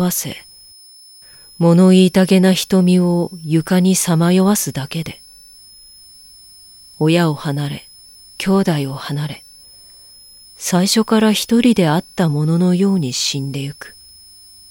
わせ物言いたげな瞳を床にさまよわすだけで親を離れ兄弟を離れ最初から一人であったもののように死んでゆく